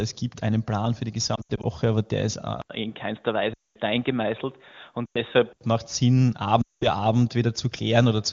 es gibt einen Plan für die gesamte Woche, aber der ist äh, in keinster Weise Stein gemeißelt. Und deshalb macht es Sinn, Abend für Abend wieder zu klären oder